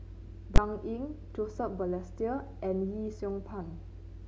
Dan Ying Joseph Balestier and Yee Siew Pun